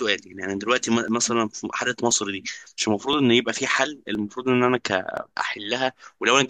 سؤال يعني انا دلوقتي م- مثلا في حاله مصر دي مش المفروض ان يبقى في حل المفروض ان انا ك- احلها ولو انا